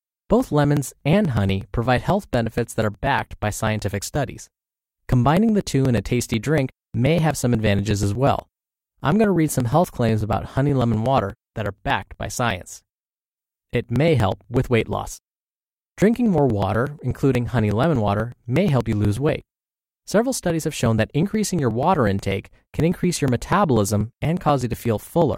Both lemons and honey provide health benefits that are backed by scientific studies. Combining the two in a tasty drink may have some advantages as well. I'm going to read some health claims about honey lemon water that are backed by science. It may help with weight loss. Drinking more water, including honey lemon water, may help you lose weight. Several studies have shown that increasing your water intake can increase your metabolism and cause you to feel fuller